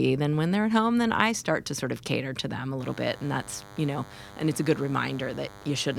be than when they're at home then i start to sort of cater to them a little bit and that's you know and it's a good reminder that you shouldn't